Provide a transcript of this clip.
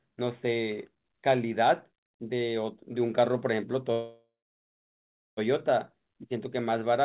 no sé, calidad de, ot- de un carro, por ejemplo, Toyota. Siento que más